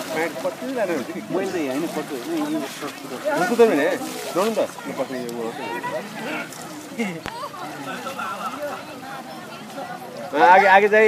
त होइन आगे आगे जाए